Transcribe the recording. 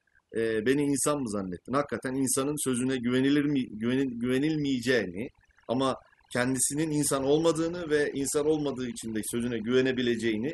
e, beni insan mı zannettin? Hakikaten insanın sözüne güvenilir mi güveni- güvenilmeyeceğini ama kendisinin insan olmadığını ve insan olmadığı için de sözüne güvenebileceğini